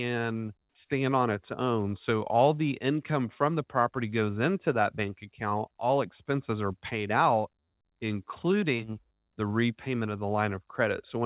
can stand on its own. So all the income from the property goes into that bank account. All expenses are paid out, including the repayment of the line of credit. So when